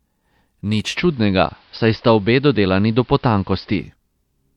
Nič čudnega, saj sta obe dodelani do potankosti.